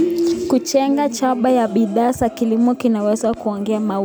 Kujenga chapa ya bidhaa za kilimo kunaweza kuongeza